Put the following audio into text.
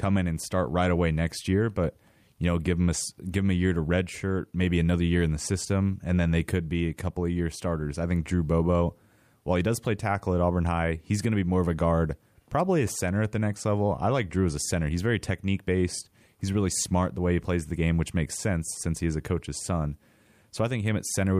coming and start right away next year, but you know, give them a give them a year to redshirt, maybe another year in the system, and then they could be a couple of year starters. I think Drew Bobo, while he does play tackle at Auburn High, he's going to be more of a guard, probably a center at the next level. I like Drew as a center. He's very technique based. He's really smart the way he plays the game, which makes sense since he is a coach's son. So I think him at center would